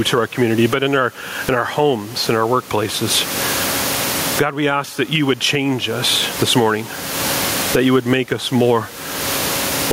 to our community, but in our, in our homes, and our workplaces. God, we ask that you would change us this morning, that you would make us more